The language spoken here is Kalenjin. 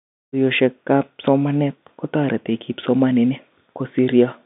tuyoshekap somanet kotoreti kipsomaninik kosiryo